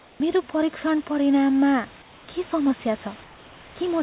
मेरो परीक्षण परिणाममा के समस्या छ? के म